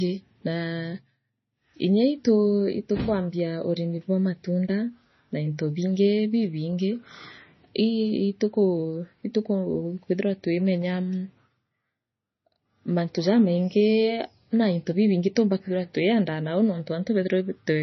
naa inyaii tuu itukwambia urimi bwa matunda na into biingi bibingi ii iituku kwithirwa twimenya mantu jamaingi naa into bibiingi tuumba kwithirwa twiandaa nau nontu antu beethirwa beethiritwe